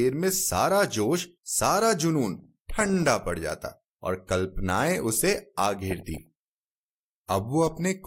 देर में सारा जोश सारा जुनून ठंडा पड़ जाता और कल्पनाएं उसे आघेर दी अब वो अपने